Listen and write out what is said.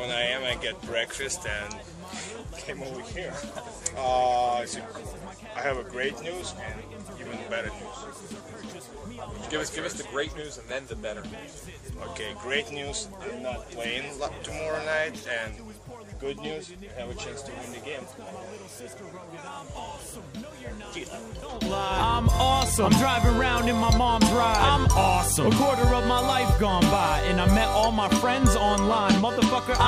a.m. I get breakfast and came over here. Uh, I have a great news and even better news. Give us, give us the great news and then the better news. Okay, great news. I'm not playing tomorrow night, and good news, I have a chance to win the game. Jeez awesome. I'm driving around in my mom's ride. I'm awesome. A quarter of my life gone by, and I met all my friends online. Motherfucker,